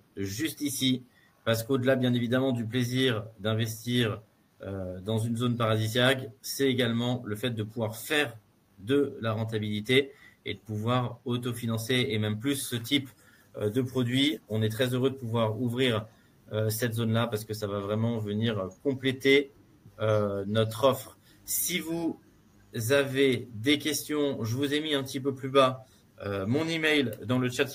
juste ici, parce qu'au-delà, bien évidemment, du plaisir d'investir dans une zone paradisiaque, c'est également le fait de pouvoir faire de la rentabilité et de pouvoir autofinancer et même plus ce type euh, de produit. On est très heureux de pouvoir ouvrir euh, cette zone-là parce que ça va vraiment venir compléter euh, notre offre. Si vous avez des questions, je vous ai mis un petit peu plus bas mon email dans le chat si